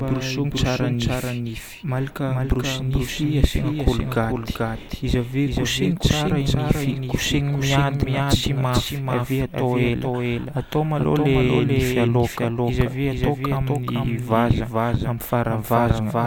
Fomba iborosona tsara ny nify. Malaka borosy nify asiagna colgate. Izy ave kosehigna tsara i nify. Kosehigna miadana tsy mafy. Ave atao ela. Atao maloha le nify aloha ka izy ave atao ka amin'ny vaza, amin'ny fara-vaza.